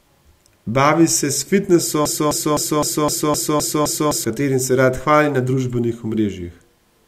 Bavi se s fitnesom s katerim se rad hvali na družbenih omrežjih.